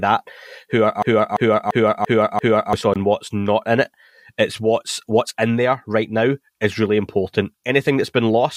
that who are, are focus on what's not in it. It's what's what's in there right now is really important. Anything that's been lost,